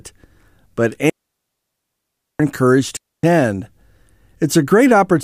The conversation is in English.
but any encouraged attend. It's a great